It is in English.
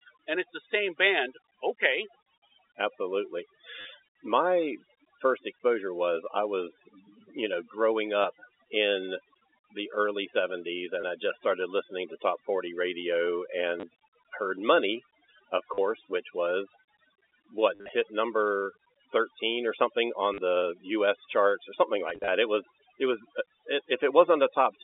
and it's the same band. Okay. Absolutely. My first exposure was I was you know growing up in the early 70s and I just started listening to top 40 radio and heard money of course which was what hit number 13 or something on the US charts or something like that. It was it was uh, if it was on the top